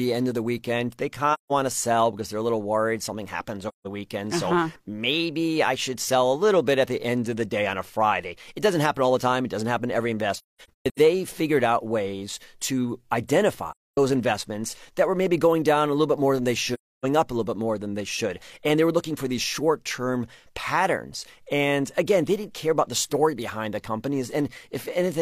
the end of the weekend, they kind want to sell because they're a little worried something happens the weekend. Uh-huh. So maybe I should sell a little bit at the end of the day on a Friday. It doesn't happen all the time, it doesn't happen every investment, but they figured out ways to identify those investments that were maybe going down a little bit more than they should going up a little bit more than they should. And they were looking for these short term patterns. And again, they didn't care about the story behind the companies. And if anything,